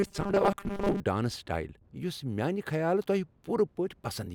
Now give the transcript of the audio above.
ژھانڈو اکھ نوٚو dance style یس میانِہ خیال تۄہہ پوٗرٕ پٲٹھۍ پسند